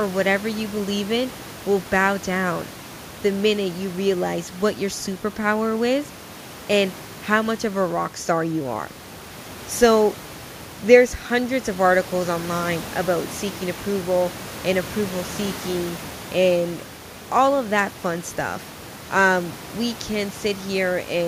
whatever you believe in will bow down the minute you realize what your superpower is and how much of a rock star you are. So, there's hundreds of articles online about seeking approval and approval seeking and all of that fun stuff. Um, we can sit here and